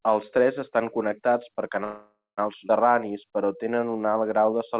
Els tres estan connectats per canals subterranis però tenen un alt grau de